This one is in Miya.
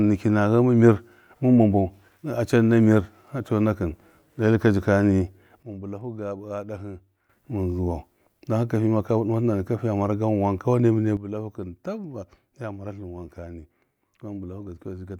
nikin na ghama mɨr muma bau a can na mɨr cɔnakɨ mubulaha sabu adahṫn mun zuwau don haka tubbas niya mara ltin wanka dɔn mun bulana gaski yawa